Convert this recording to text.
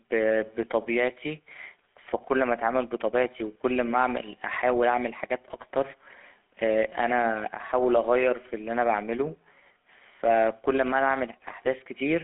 بطبيعتي فا كل ما أتعامل بطبيعتي وكل ما أحاول أعمل حاجات أكتر أنا أحاول أغير في اللي أنا بعمله فا كل ما أنا أعمل أحداث كتير